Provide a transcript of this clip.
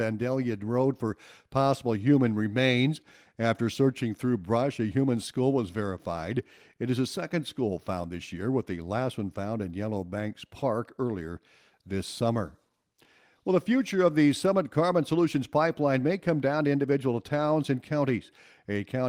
Vandalia Road for possible human remains. After searching through brush, a human skull was verified. It is the second skull found this year, with the last one found in Yellow Banks Park earlier this summer. Well, the future of the Summit Carbon Solutions pipeline may come down to individual towns and counties. A county